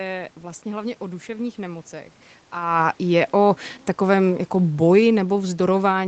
je vlastně hlavně o duševních nemocech a je o takovém jako boji nebo vzdorování